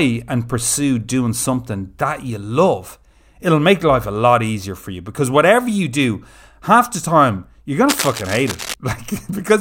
and pursue doing something that you love, it'll make life a lot easier for you. Because whatever you do, half the time, you're going to fucking hate it. Like, because